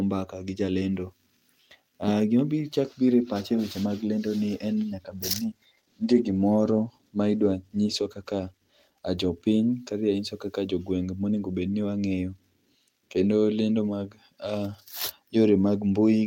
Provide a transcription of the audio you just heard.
mbaka gi jalendo. Gima chak biro e pacha e weche mag lendo ni en ni nyaka bedi ni nitie gimoro midwa nyiswa kaka jopiny, midwa nyiswa kaka jogweng ma onego obed ni wangiyo kendo lendo mar yore mag mbui